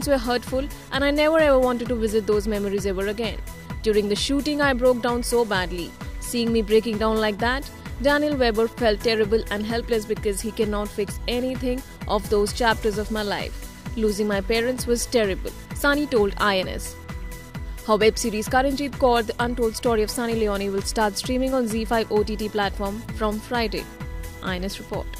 were hurtful and I never ever wanted to visit those memories ever again. During the shooting, I broke down so badly. Seeing me breaking down like that, Daniel Weber felt terrible and helpless because he cannot fix anything of those chapters of my life. Losing my parents was terrible, Sunny told IANS. Her web series Karenjit Kaur The Untold Story of Sunny Leone will start streaming on ZEE5 OTT platform from Friday. IANS report.